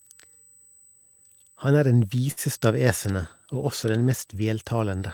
Han er den viseste av æsene og også den mest veltalende.